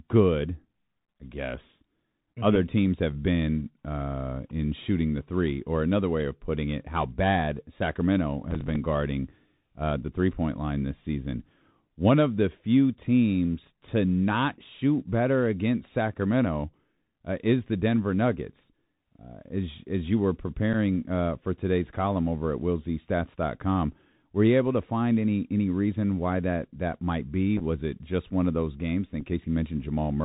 good, I guess, mm-hmm. other teams have been uh, in shooting the three, or another way of putting it, how bad Sacramento has been guarding uh, the three point line this season. One of the few teams to not shoot better against Sacramento uh, is the Denver Nuggets. Uh, as, as you were preparing uh, for today's column over at willzstats.com, were you able to find any any reason why that that might be? Was it just one of those games? Then Casey mentioned Jamal